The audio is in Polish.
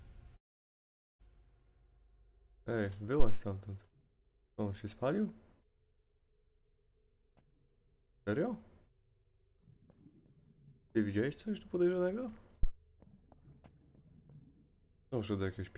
Ej, wyłaź stamtąd. On się spalił? Serio? Ty widziałeś coś podejrzanego? Może do jakiegoś